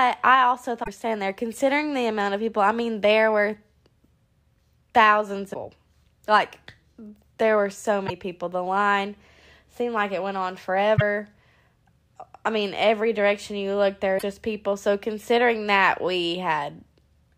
I also were standing there, considering the amount of people. I mean, there were thousands people, like there were so many people. The line seemed like it went on forever. I mean, every direction you look, there just people. So considering that, we had